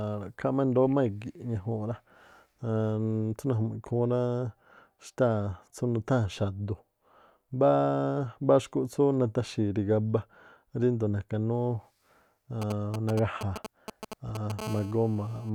ra̱ꞌkhááꞌ má indóó má e̱gi̱ꞌ ñajuu̱nꞌ rá, aan tsú naju̱mu̱ ikhúún rá. Xtáa̱ tsú nutháa̱n xa̱du̱ mbáá mbáá xkúꞌ tsú nataxi̱i̱ gigaba ríndoo̱ na̱ka̱nú naga̱ja̱a̱, ma̱goo-